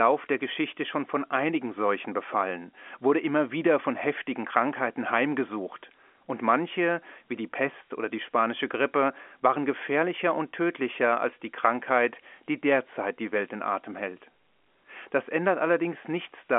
Lauf der Geschichte schon von einigen Seuchen befallen, wurde immer wieder von heftigen Krankheiten heimgesucht, und manche, wie die Pest oder die spanische Grippe, waren gefährlicher und tödlicher als die Krankheit, die derzeit die Welt in Atem hält. Das ändert allerdings nichts